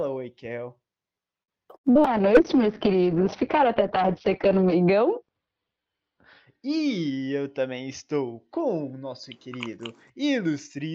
oi, Kel. Boa noite, meus queridos. Ficaram até tarde secando o meigão? E eu também estou com o nosso querido, ilustríssimo